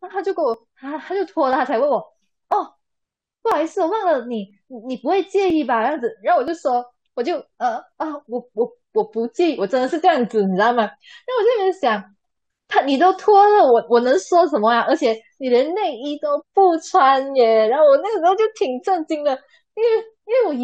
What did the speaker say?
然后他就给我他他就脱了，他才问我哦，不好意思，我忘了你你不会介意吧？这样子，然后我就说我就呃啊我我我不介意，我真的是这样子，你知道吗？然后我就在想。他你都脱了，我我能说什么啊？而且你连内衣都不穿耶，然后我那个时候就挺震惊的，因为因为我以